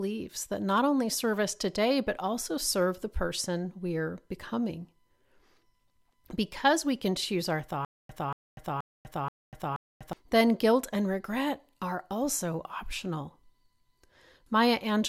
beliefs that not only serve us today, but also serve the person we're becoming. Because we can choose our thoughts, then guilt and regret are also optional. Maya